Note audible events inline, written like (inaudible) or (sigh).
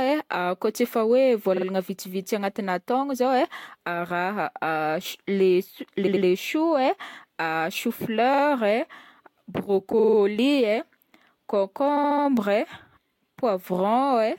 e (hesitation) koa tsy efa hoe vôlagna vitsivitsy agnatina taogno zao e, (hesitation) le le- le choux e, (hesitation) chou fleur e, broccolie e, concombre e, poivron e,